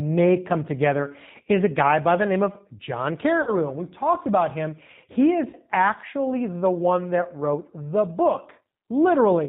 may come together is a guy by the name of John Carreyrou. And we've talked about him. He is actually the one that wrote the book, literally,